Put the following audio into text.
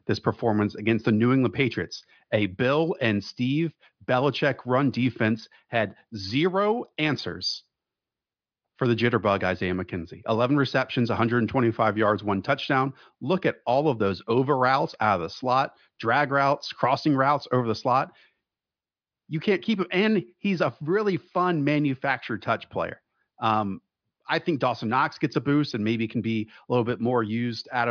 this performance against the New England Patriots. A Bill and Steve Belichick run defense had zero answers for the jitterbug Isaiah McKenzie. 11 receptions, 125 yards, one touchdown. Look at all of those over routes out of the slot, drag routes, crossing routes over the slot. You can't keep him. And he's a really fun manufactured touch player. Um, I think Dawson Knox gets a boost and maybe can be a little bit more used out